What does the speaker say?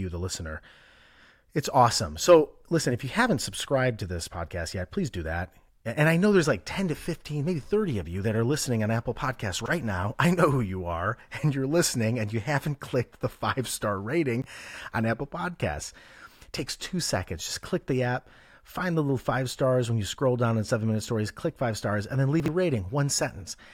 you, the listener. It's awesome. So, listen, if you haven't subscribed to this podcast yet, please do that. And I know there's like 10 to 15, maybe 30 of you that are listening on Apple Podcasts right now. I know who you are, and you're listening, and you haven't clicked the five star rating on Apple Podcasts. It takes two seconds. Just click the app, find the little five stars when you scroll down in seven minute stories, click five stars, and then leave a rating, one sentence.